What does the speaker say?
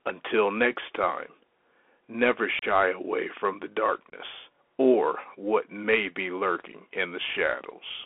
Until next time, never shy away from the darkness or what may be lurking in the shadows.